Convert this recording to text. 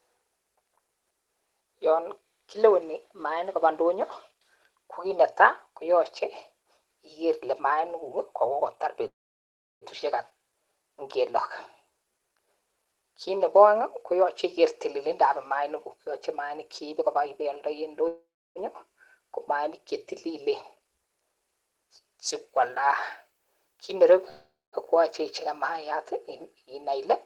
Yon kileweni maanik kobaa ndonyo ko kit netaa koyoche igere ile maanikgug ko kokotar betushek at kongeten kelog. Kit nebo oeng koyoche iger tililindap maanikgug yoche maanik cheibe ibe oldoi en ndonyo ko maanik che tililen sib kwaldak kit nerubu koyoche icheken mayaat inai ile